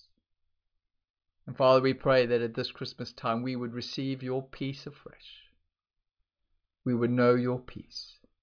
And Father, we pray that at this Christmas time we would receive your peace afresh. We would know your peace.